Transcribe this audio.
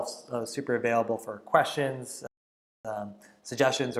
uh, super available for questions, um, suggestions,